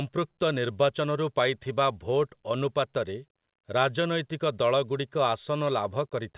ସଂମ୍ପୃକ୍ତ ନିର୍ବାଚନରୁ ପାଇଥିବା ଭୋଟ ଅନୁପାତରେ ରାଜନୈତିକ ଦଳଗୁଡ଼ିକ ଆସନ ଲାଭ